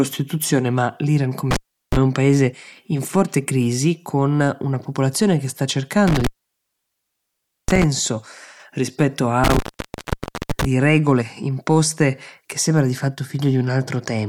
prostituzione, ma l'Iran, come è un paese in forte crisi con una popolazione che sta cercando dissenso rispetto a di regole imposte che sembra di fatto figlio di un altro